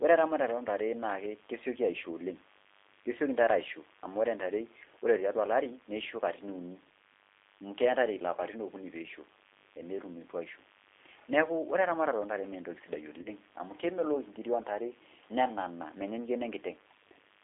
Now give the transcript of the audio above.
Ore ramatare ontare naake kesioki aisho oleng', kesioki ntare isho amu ore ntare ore tiatua olari neisho katitin uni. Keaya ntare lapatin okuni peisho enetum nutuaisho. Neaku ore eramatare ontare neentoki sidai oleng' amu kemelok inkiri ontare nenana menyaanyukie nenkiteng'